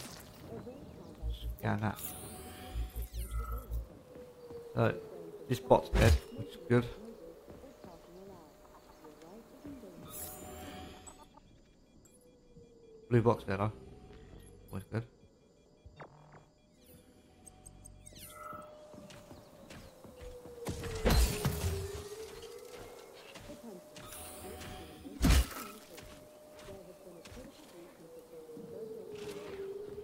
down that. So, this bot's dead, which is good. Blue box dead, huh? Always good.